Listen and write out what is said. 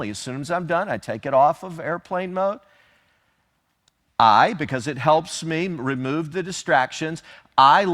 As soon as I'm done, I take it off of airplane mode. I, because it helps me remove the distractions, I